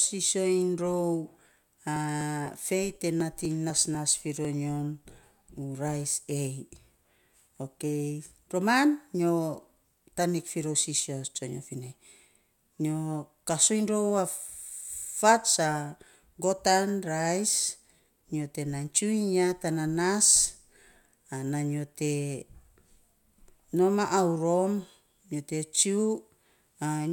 sisio iny rou, fei te nasnas fi ro nyon u ras a. Ok roman nyo tanik fi rou sisio tsonyo finei, nyo kasun rou a fats a gotan rais nyo te namy tsu iny ya tana nas ana nyo te nom aurom, nyo te tsu,